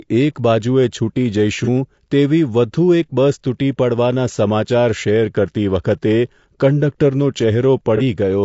એક બાજુએ છૂટી જઈશું તેવી વધુ એક બસ તૂટી પડવાના સમાચાર શેર કરતી વખતે કંડક્ટરનો ચહેરો પડી ગયો